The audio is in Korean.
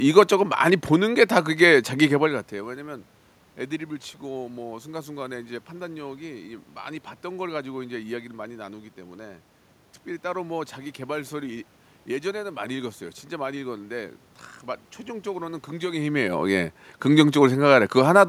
이것저것 많이 보는 게 다 그게 자기 개발 같아요. 왜냐면 애드립을 치고 뭐 순간순간에 이제 판단력이 많이 봤던 걸 가지고 이제 이야기를 많이 나누기 때문에 특별히 따로 뭐 자기 개발서를 예전에는 많이 읽었어요. 진짜 많이 읽었는데 다 최종적으로는 긍정의 힘이에요. 예. 긍정적으로 생각하래. 그거